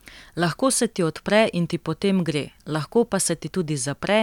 Lahko se ti odpre in ti potem gre, lahko pa se ti tudi zapre